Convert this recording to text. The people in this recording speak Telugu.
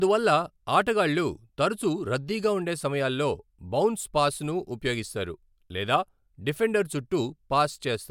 అందువల్ల, ఆటగాళ్ళు తరచూ రద్దీగా ఉండే సమయాల్లో బౌన్స్ పాస్ను ఉపయోగిస్తారు, లేదా డిఫెండర్ చుట్టూ పాస్ చేస్తారు.